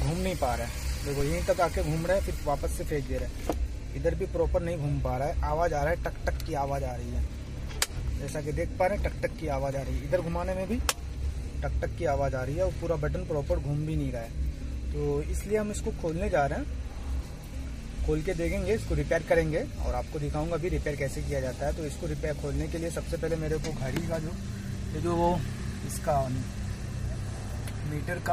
घूम नहीं पा रहा है देखो यहीं तक आके घूम रहा है फिर वापस से फेंक दे रहा है इधर भी प्रॉपर नहीं घूम पा रहा है आवाज़ आ रहा है टक टक की आवाज़ आ रही है जैसा कि देख पा रहे हैं टक टक की आवाज़ आ रही है इधर घुमाने में भी टक टक की आवाज़ आ रही है और पूरा बटन प्रॉपर घूम भी नहीं रहा है तो इसलिए हम इसको खोलने जा रहे हैं खोल के देखेंगे इसको रिपेयर करेंगे और आपको दिखाऊंगा भी रिपेयर कैसे किया जाता है तो इसको रिपेयर खोलने के लिए सबसे पहले मेरे को घड़ी का जो ये जो वो इसका मीटर का